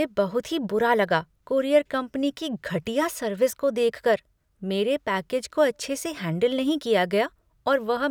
बहुत ही बुरा लगा कूरियर कंपनी की घटिया सर्विस को देख कर। मेरे पैकेज को अच्छे से हैंडल नहीं किया गया और वह